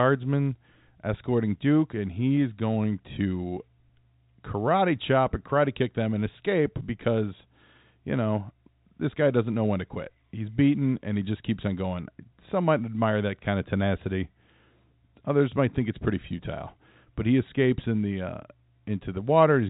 Guardsmen escorting Duke, and he is going to karate chop and karate kick them and escape because, you know, this guy doesn't know when to quit. He's beaten and he just keeps on going. Some might admire that kind of tenacity. Others might think it's pretty futile. But he escapes in the uh, into the water. He's